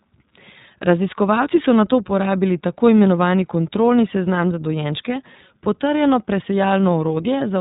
Raziskovalci so nato uporabili tako imenovani kontrolni seznam za dojenčke, potrjeno presejalno orodje, za